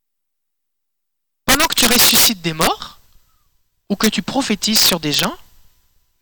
pendant que tu ressuscites des morts ou que tu prophétises sur des gens,